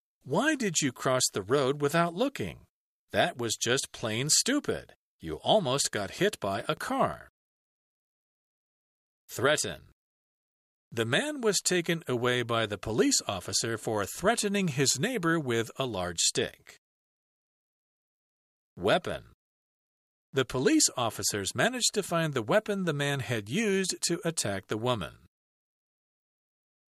Why did you cross the road without looking? That was just plain stupid. You almost got hit by a car. Threaten. The man was taken away by the police officer for threatening his neighbor with a large stick. Weapon. The police officers managed to find the weapon the man had used to attack the woman.